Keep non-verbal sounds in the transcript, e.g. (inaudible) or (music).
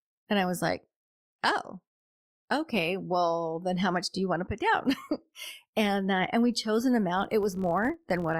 And I was like, oh, okay, well, then how much do you want to put down? (laughs) and, uh, and we chose an amount. It was more than what